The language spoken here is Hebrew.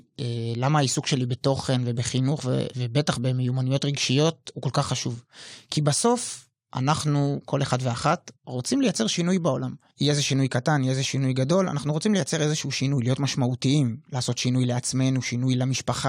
אה, למה העיסוק שלי בתוכן ובחינוך ובטח במיומנויות רגשיות הוא כל כך חשוב. כי בסוף אנחנו, כל אחד ואחת, רוצים לייצר שינוי בעולם. יהיה איזה שינוי קטן, יהיה איזה שינוי גדול, אנחנו רוצים לייצר איזשהו שינוי, להיות משמעותיים, לעשות שינוי לעצמנו, שינוי למשפחה,